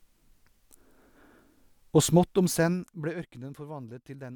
Og smått om senn ble ørkenen forvandlet til den